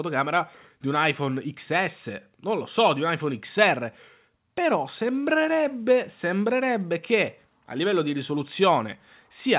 fotocamera di un iPhone XS, non lo so, di un iPhone XR, però sembrerebbe, sembrerebbe che a livello di risoluzione sia